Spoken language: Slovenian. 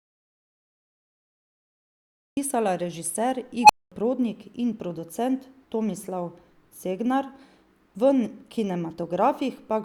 podpisala režiser Prodnik in producent Tomislav Cegnar, v kinematografih pa